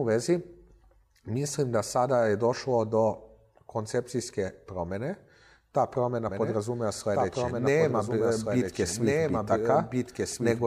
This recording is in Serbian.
vezi, mislim da sada je došlo do koncepcijske promene, Ta promjena podrazumeva sljedeće. Nema bitke svih bitaka, nego